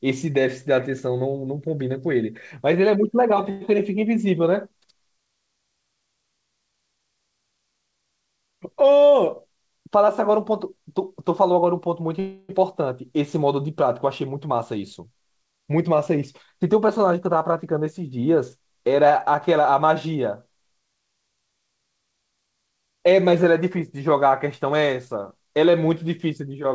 esse déficit de atenção não, não combina com ele. Mas ele é muito legal porque ele fica invisível, né? Oh! Falasse agora um ponto. Tu, tu falou agora um ponto muito importante. Esse modo de prática. Eu achei muito massa isso. Muito massa isso. Se tem um personagem que eu tava praticando esses dias, era aquela, a magia. É, mas ela é difícil de jogar, a questão é essa. Ela é muito difícil de